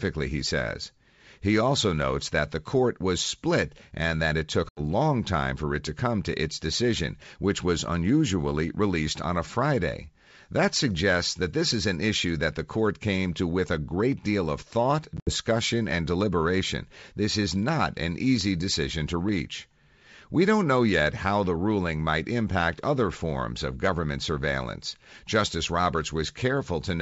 he says. He also notes that the court was split and that it took long time for it to come to its decision, which was unusually released on a Friday. That suggests that this is an issue that the court came to with a great deal of thought, discussion, and deliberation. This is not an easy decision to reach. We don't know yet how the ruling might impact other forms of government surveillance. Justice Roberts was careful to